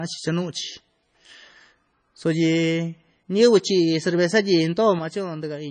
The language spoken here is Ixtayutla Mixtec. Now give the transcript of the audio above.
chanuꞌun‑chi sutyi ñiyɨvɨ chiꞌi cerveza tyi ndoo maa chi van ndɨka iin